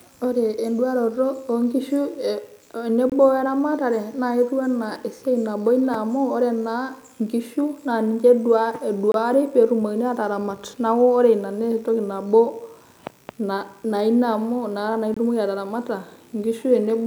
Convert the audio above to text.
Ore enduaroto oo nkishu oo enebo we eramatare naa eketiu enaa esiai nabo ina amu ore naa nkishu naa ninche eduari pee etumokini aataramata neeku ore in ana entoki nabo naa ina amu nakata itumoki ataramata nkishu tenebo